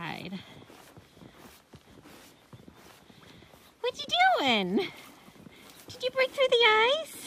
What you doing? Did you break through the